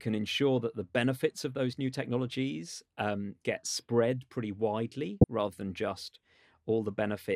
can ensure that the benefits of those new technologies um, get spread pretty widely rather than just all the benefits